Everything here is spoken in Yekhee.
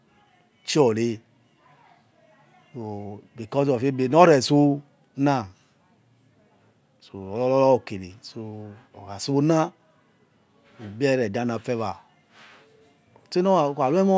stor emor because of ememe norreso na or ra whokere okhasona umeire danafewa ukharuemoh